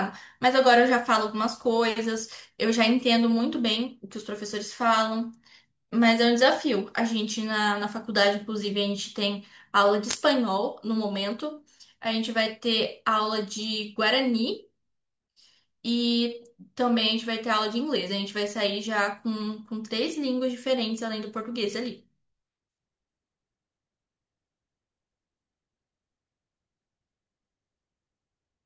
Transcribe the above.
Mas agora eu já falo algumas coisas, eu já entendo muito bem o que os professores falam. Mas é um desafio. A gente, na, na faculdade, inclusive, a gente tem aula de espanhol no momento. A gente vai ter aula de guarani e também a gente vai ter aula de inglês. A gente vai sair já com, com três línguas diferentes além do português ali.